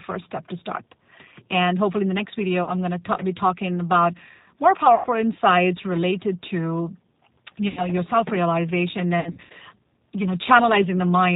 first step to start. And hopefully, in the next video, I'm going to ta- be talking about more powerful insights related to you your self realization and you know, channelizing the mind